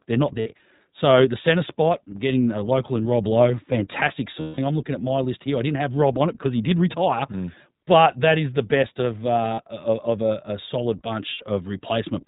They're not there. So the centre spot, getting a local in Rob Loe, fantastic signing. I'm looking at my list here. I didn't have Rob on it because he did retire, hmm. but that is the best of uh, of, a, a, solid bunch of replacement